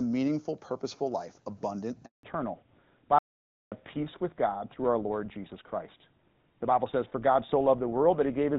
a meaningful, purposeful life, abundant eternal. Bible have peace with God through our Lord Jesus Christ. The Bible says, For God so loved the world that he gave his